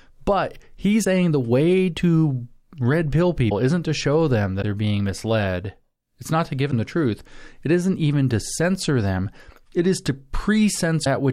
But he's saying the way to red pill people isn't to show them that they're being misled it's not to give the truth. It isn't even to censor them. It is to pre censor that which